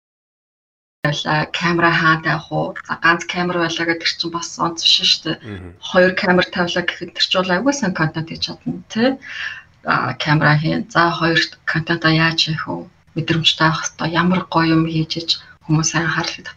тавилаа камера хаа тавих уу ганц камер байлаа гэдэг чинь бас онц биш шүү дээ хоёр камер тавилаа гэхэд тэр чинь айгүй сан контент хийж чадна тий камера хийн. За хоёрт контента яаж хийх вэ? Мэдрэмж таах хэвээр ямар гоё юм хийж хүмүүс анхаарлыг